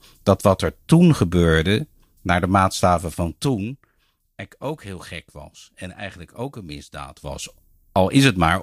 dat wat er toen gebeurde, naar de maatstaven van toen, ook heel gek was. En eigenlijk ook een misdaad was. Al is het maar